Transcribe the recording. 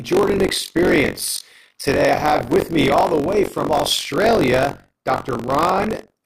Jordan Experience. Today, I have with me all the way from Australia, Dr. Ron